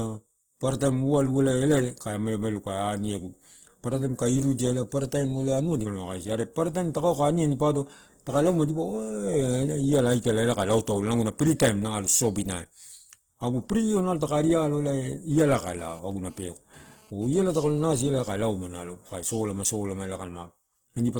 paparataim ualu ela la kain ameamelu kai ani aniegu. Paparataim kai irudia anua dipalama kaisi are paparataim takaua kai ani ani taka lauma dipaua ah- ah iala aikala ela kai lau taulo ela aguna freetime ani sosobinai nalo. Agu free io taka aru alo io ialai kai lao aguna peko. Oh iala taka lo nasi ela kai lauma nalo, kai solama, solama, solama ela ka ini